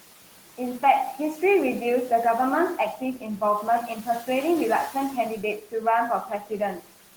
in fact history reveals the government's active involvement in persuading reluctant candidates to run for president